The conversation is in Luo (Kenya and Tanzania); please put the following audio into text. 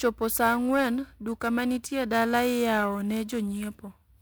ochopo saa ang'uen duka manitie dala iayao ne jonyiepo